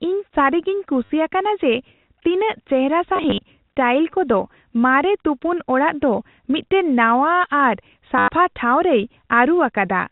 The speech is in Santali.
ᱤᱧ ᱥᱟᱹᱨᱤᱜᱮᱧ ᱠᱩᱥᱤ ᱟᱠᱟᱱᱟ ᱡᱮ ᱛᱤᱱᱟᱹᱜ ᱪᱮᱦᱚᱨᱟ ᱥᱟᱹᱦᱤᱡ ᱴᱟᱭᱤᱞ ᱠᱚᱫᱚ ᱢᱟᱨᱮ ᱛᱩᱯᱩᱱ ᱚᱲᱟᱜ ᱫᱚ ᱢᱤᱫᱴᱟᱝ ᱱᱟᱣᱟ ᱟᱨ ᱥᱟᱯᱷᱟ ᱴᱷᱟᱶ ᱨᱮᱭ ᱟᱹᱨᱩ ᱟᱠᱟᱫᱟ ᱾